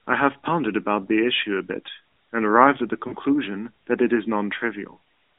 I have pondered about the issue a bit and arrived at the conclusion that it is non-trivial.